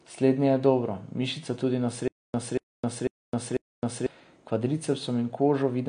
Slednje je dobro, mišica tudi na srečo kvadricepsom in kožo